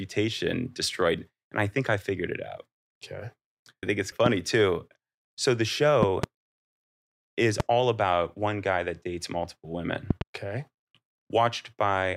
reputation destroyed? And I think I figured it out. Okay. I think it's funny too. So the show is all about one guy that dates multiple women. Okay. Watched by